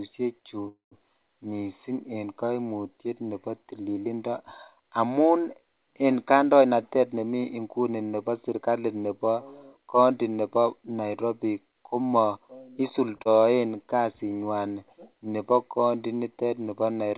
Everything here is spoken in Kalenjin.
betushechu mising en koimutiet nebo tililindo amun en kandoinatet nebo serikali nebo county nebo Nairobi komoisuldoen kasinywan nebo county initet nebo